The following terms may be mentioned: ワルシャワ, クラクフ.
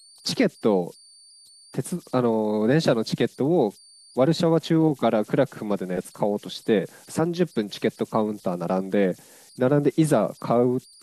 チケット、鉄、あの、電車のチケットを、ワルシャワ中央からクラクフまでのやつ買おうとして、30分チケットカウンター並んで、並んでいざ買う、